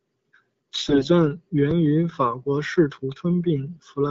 此战源于法国试图吞并弗